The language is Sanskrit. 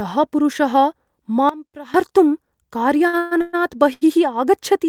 सः पुरुषः माम् प्रहर्तुं कार्यानात् बहिः आगच्छति